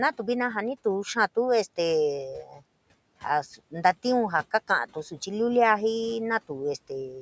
na tu vina ja ni tuu xaa tu, este tatiub jaa kaka’tu suchi lulia jii, natu este